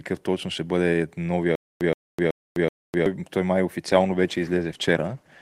какъв точно ще бъде новия той, той май официално вече излезе вчера